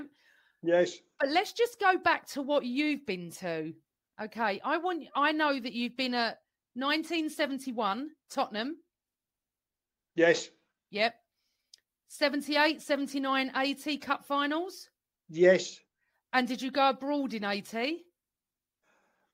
Yes. But let's just go back to what you've been to. Okay. I want, I know that you've been at 1971, Tottenham. Yes. Yep. 78, 79, 80 cup finals. Yes. And did you go abroad in 80?